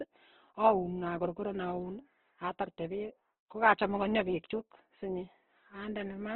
auun akurkuren auun, atarte peek, kokachamukonio peek chuk sinyen, andene maat